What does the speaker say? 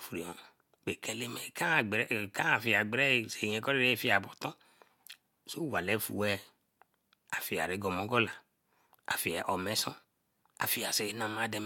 fuo bae ekan eleme ekan afie beere koriyera fie boton sowale fue, afiere gomo gola, afie sin namadamenu